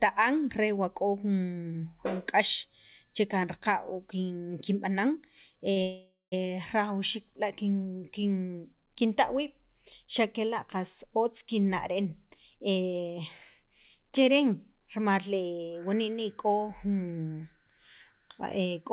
re wa k'o jun k'ax che kanraqa' o kinb'anan rajawxiik b'la' kinta' wiib' xa' kela' qas otz kinna' re'en, cheren rimal wani' ne k'o jun